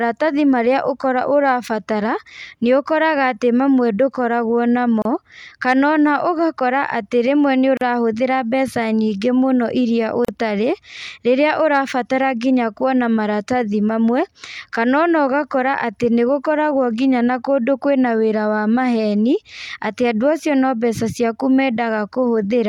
maratathi marĩa ũko ũrabatara, nĩũkoraga atĩ mamwe ndũkoragwo namo, kana ona ũgakora atĩ rĩmwe nĩũrahũthĩra mbeca nyingĩ mũno iria ũtarĩ, rĩrĩa ũrabatara nginya kuona maratathi mamwe, kana ona ũgakora atĩ nĩgũkoragwo nginya na kũndũ kwana wĩra wa maheni, atĩ andũ acio no mbeca ciaku mendaga kũhũthĩra,